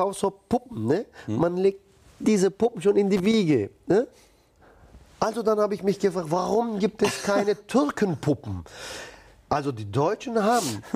kauft so Puppen, ne? Hm. Man legt diese Puppen schon in die Wiege, ne? Also dann habe ich mich gefragt, warum gibt es keine Türkenpuppen? Also die Deutschen haben